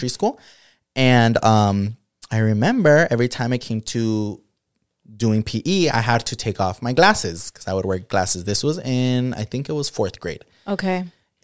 school. And um, I remember every time it came to doing PE, I had to take off my glasses because I would wear glasses. This was in I think it was fourth grade. Okay.